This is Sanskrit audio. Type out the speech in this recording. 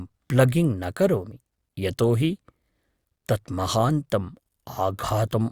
प्लगिङ्ग् न करोमि, यतोहि तत् महान्तम् आघातम्